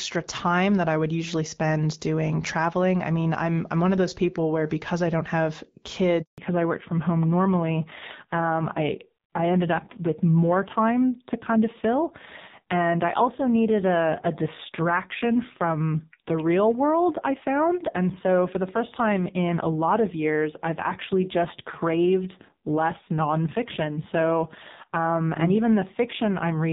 extra time that I would usually spend doing traveling. I mean, I'm, I'm one of those people where because I don't have kids, because I worked from home normally, um, I, I ended up with more time to kind of fill. And I also needed a, a, distraction from the real world, I found. And so for the first time in a lot of years, I've actually just craved less nonfiction. So, um, and hmm. even the fiction I'm